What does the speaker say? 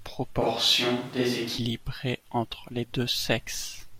proportion déséquilibrée entre les deux sexes.